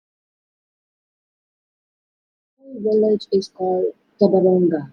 The island's sole village is called Tebaronga.